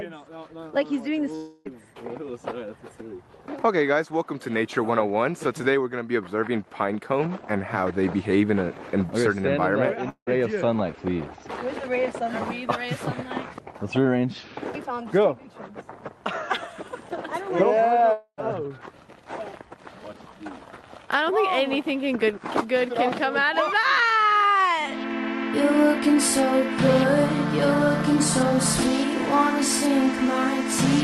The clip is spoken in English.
okay, no, no, no, like he's doing the splits. Okay, guys, welcome to Nature 101. So today we're going to be observing pinecone and how they behave in a in okay, certain environment. In ray of sunlight, please. Where's the ray of sunlight? Are we the ray of sunlight? Let's rearrange. Hey, Go. Yeah. I don't Whoa. think anything can good good can come out of that. You're looking so good. You're looking so sweet. Wanna sink my